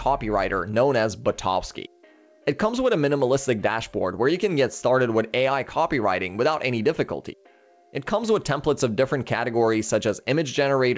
copywriter known as Botowski. It comes with a minimalistic dashboard where you can get started with AI copywriting without any difficulty. It comes with templates of different categories such as image generator,